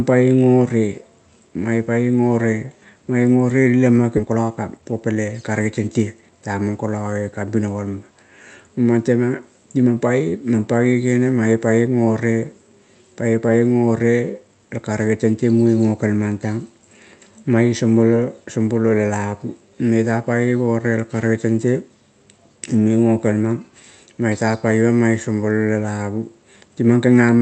pagoi gore mange pagoi gore mange go rere lema eh, popel-e karege tente an tamong koio e kabino gol mo, mang temang timang mange pagoi gore el karege tente muge gokel mang tang, mange sombolo lelavu mange ta pagoi gore el karege tente muge gokel mang mange tapagoi mange sombolo lelavu. Timang kenga